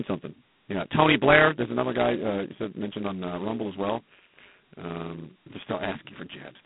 something. Yeah, Tony Blair. There's another guy uh, you said mentioned on uh, Rumble as well. Um, they're still asking for jab